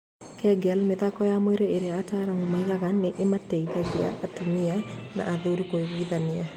Kegel: Mĩthako ya mwĩrĩ ĩrĩa ataaramu moigaga nĩ ĩmateithagia atumia na athuri kũiguithania.